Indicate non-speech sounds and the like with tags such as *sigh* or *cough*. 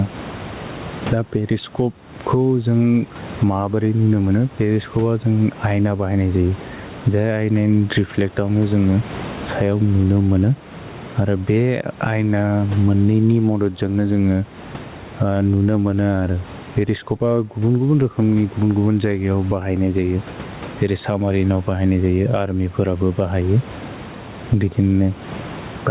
द पेरिस्च्प् को जन्ग् मा बरेइ नुनमु न, पेरिस्च्प्ब जन्ग् ऐन बैने जै, जै ऐन नि रेफ्लेच्तौनु जन्ग्। सयौ नुनमु न, *hesitation* अर बे ऐन मनि नि मोनोद् जन्ग् न जिन्गौ, नुनमु न अर, पेरिस्च्प्ब गुबुन् गुबुन् रक्सनि गुबुन् गुबुन् जै गौ बैने जै, तेरे समरिन् न बैने जै। अर्मि पुर बैने, न्दिथिनु न,